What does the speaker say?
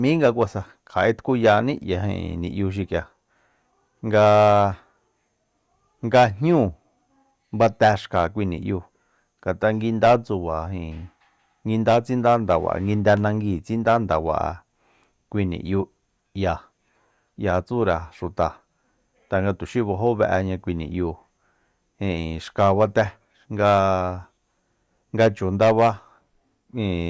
m'íngakuasa kja'é tkuyaní ni'yu xik'ia nga- nga jñúu bate xka kui ni'yu ngat'a nguida tsuba ijin nguindá tsindá ndaba'e nguinde nangui tsinda ndaba'e kui ni'yu'ya tsure xuta tanga tuxi bajó be'eña kui ni'yúu ijin xka bate nga- nga chu ndaba ijin